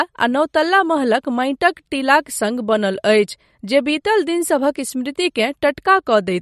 आ नओ तल्ला महलक माटिक टीलाक सङ्ग बनल अछि, जे बीतल दिनसभक स्मृतिकेँ टटका कऽ दैत